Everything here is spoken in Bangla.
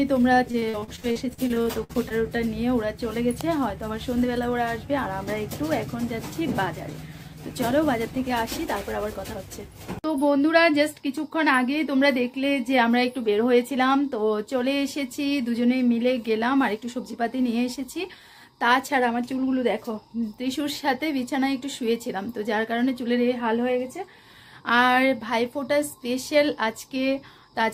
তোমরা যে অংশ এসেছিল তো ফোটা রোটা নিয়ে ওরা চলে গেছে হয়তো আবার সন্ধ্যেবেলা ওরা আসবে আর আমরা একটু এখন যাচ্ছি বাজারে তো চলো বাজার থেকে আসি তারপর আবার কথা হচ্ছে তো বন্ধুরা জাস্ট কিছুক্ষণ আগে তোমরা দেখলে যে আমরা একটু বের হয়েছিলাম তো চলে এসেছি দুজনে মিলে গেলাম আর একটু সবজিপাতি নিয়ে এসেছি তাছাড়া আমার চুলগুলো দেখো ত্রিশুর সাথে বিছানায় একটু শুয়েছিলাম তো যার কারণে চুলের এই হাল হয়ে গেছে আর ভাইফোঁটা স্পেশাল আজকে